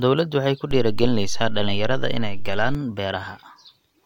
Dawladdu waxay ku dhiirigelinaysaa dhalinyarada inay galaan beeraha.